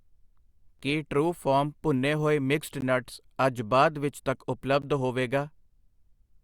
ਕੀ ਟਰਉਫਾਰਮ ਭੁੰਨੇ ਹੋਏ ਮਿਕਸਡ ਨਟਸ ਅੱਜ ਬਾਅਦ ਵਿੱਚ ਤੱਕ ਉਪਲੱਬਧ ਹੋਵੇਗਾ?